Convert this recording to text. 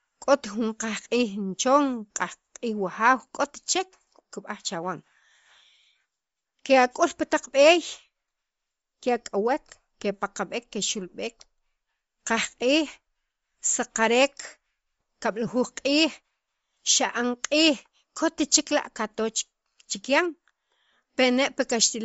k'ot jun qajq'iij nichon qajq'iij wajaw k'ot chek kikb'aj chawan. ke' ak'ul pi taq b'eey ke'ak'uwek, peqab'ek kexu'lb'ek qajq'iij, saqarek kablujuj q'iij xa'an q'iij kot chek la' kato chikyan pene' pi kaxtilan